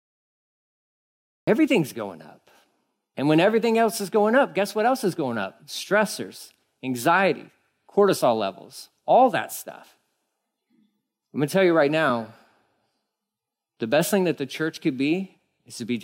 Everything's going up. And when everything else is going up, guess what else is going up? Stressors, anxiety, cortisol levels, all that stuff. I'm going to tell you right now the best thing that the church could be is to be